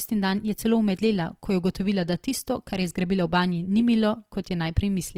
rojstni dan je celo omedlela, ko je ugotovila, da tisto, kar je zgrabila v banji, ni milo, kot je najprej